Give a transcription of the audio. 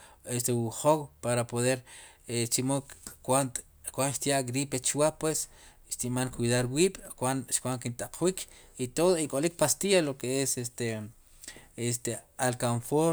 este wu wjow para poder i chemo kwaant xtyaa riib' chwa pues xtinb'an kuidar wiib' kwaant xkint'aqwik i todo ik'oloi pastilla loke es lakanfoor